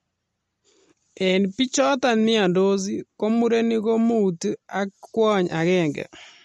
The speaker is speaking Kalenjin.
En bichoton miondos ko murenik ko mut ak ak kwony agenge